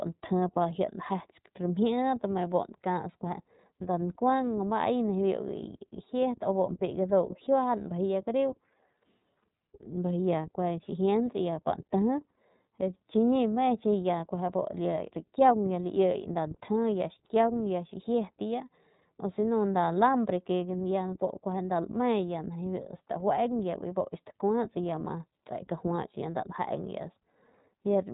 ntje pa ji njuet scamjet bebu nkuas nda nkuan bebu kjiet o campi nda gadu kjiujan pa que gariu bejei ku cara chjiens cue nteje chiñi ku kimia nda kkiaun lii kjieje ntje pa njuet rimjiet ya chjiet o si no nda alambre kue ya ni biu nda lme ya con ni biu stjuen ya bibiu stjues cajuach y ru